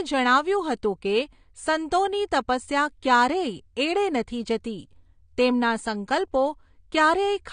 જણાવ્યુંં હતું કે, સંતોની તપસ્યા ક્યારેય એળે નથી જતી, તેમના સંકલ્પો ક્યારેય